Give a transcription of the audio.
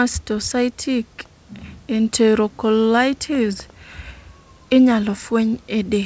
mastocytic enterocolitis inyalo fweny e del?